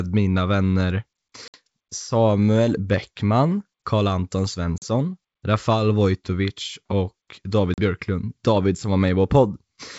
mina vänner Samuel Bäckman, Karl Anton Svensson, Rafal Vojtovic och David Björklund. David som var med i vår podd.